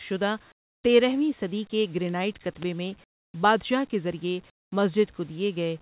شدہ، تیرہ ویں صدی کے گرینائٹ کتبے میں بادشاہ کے ذریعے مسجد کو دیے گئے